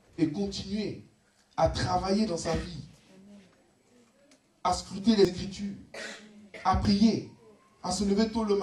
et continuer à travailler dans sa vie, à scruter les Écritures, à prier, à se lever tôt le